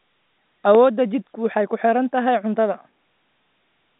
Awoodda jidhku waxay ku xidhan tahay cuntada.